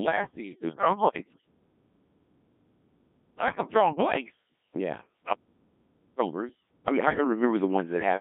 last season, I'm like, like I'm drawing blanks. Yeah. I turnovers. I mean, I can remember the ones that happened.